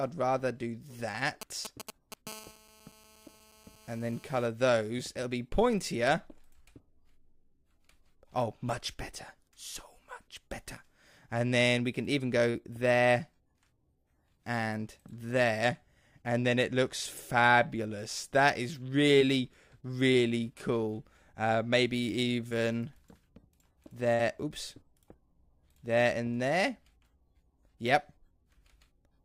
I'd rather do that. And then colour those. It'll be pointier. Oh, much better. So much better and then we can even go there and there and then it looks fabulous that is really really cool uh, maybe even there oops there and there yep